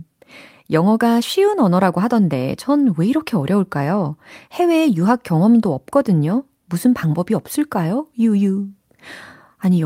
영어가 쉬운 언어라고 하던데 전 왜 이렇게 어려울까요? 해외 유학 경험도 없거든요. 무슨 방법이 없을까요? 유유. 아니,